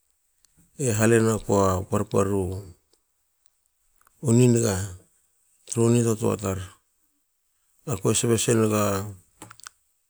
e hale nuku u parpar u niniga tru ni totoa tar nakue sbe senga